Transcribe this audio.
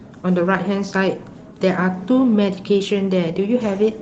on the right hand side there are two medication there do you have it